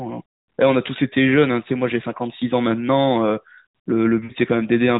prends. hein. Eh, on a tous été jeunes, hein, tu sais, moi, j'ai 56 ans maintenant. euh, le, le but, c'est quand même d'aider un